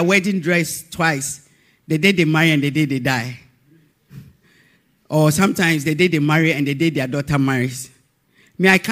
wedding dress twice the day they marry and the day they die. Or sometimes the day they marry and the day their daughter marries. Me, I can't